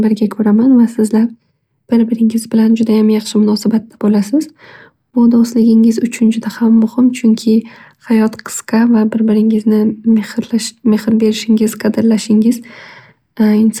doim birga ko'raman. Bir biringiz bilan judayam yaxshi munosabatda bo'lasiz. Bu do'stligingiz uchun juda ham muhim chunki hayot qisqa va bir biringizni mehr berishingiz qadrlashingiz